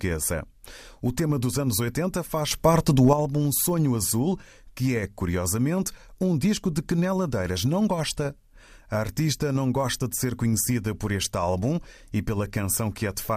portuguesa. O tema dos anos 80 faz parte do álbum Sonho Azul, que é, curiosamente, um disco de que Neladeiras não gosta. A artista não gosta de ser conhecida por este álbum e pela canção que é de